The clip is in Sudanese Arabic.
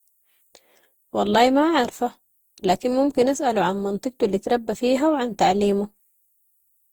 والله ما عارفة، لكن ممكن اسالو عن منطقتو الاتربى فيها وعن تعليمو.